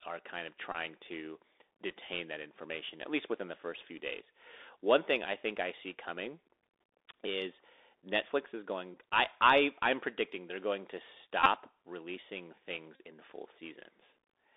are kind of trying to detain that information at least within the first few days. One thing I think I see coming is Netflix is going. I I I'm predicting they're going to stop releasing things in full seasons.